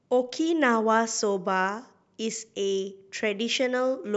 Okinawa Soba is a traditional